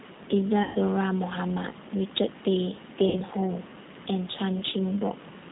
Isadhora Mohamed Richard Tay Tian Hoe and Chan Chin Bock